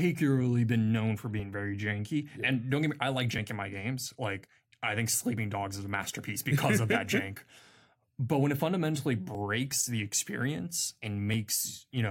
particularly been known for being very janky. Yeah. And don't get me, I like jank in my games. Like I think Sleeping Dogs is a masterpiece because of that jank. But when it fundamentally breaks the experience and makes you